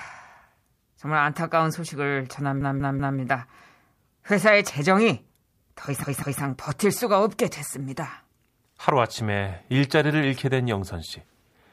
정말 안타까운 소식을 전합니다. 회사의 재정이 더 이상 버틸 수가 없게 됐습니다. 하루아침에 일자리를 잃게 된 영선 씨.